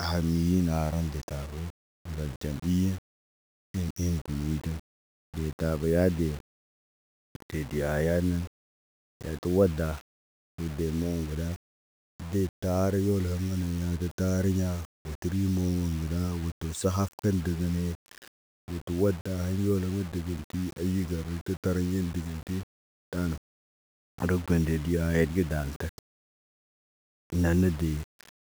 ahamiyena aran te tabo, ɲi- ol ɟamɓiye. Iin im tumidel, deetabo yade. Dede ayad nen, te yatu wada, wulde moŋg gəda. Deeb taaro yolo ŋgəna yaade taat ariɲa, wotir yumoŋg woŋg gəda wo tu sahaf ken dəgene. Wo to wada haɲolo ŋgən digin ti, ayigar tət tariɲ ɲin dikinti, taana. Adog don diya yedə daan tak. Naanə de,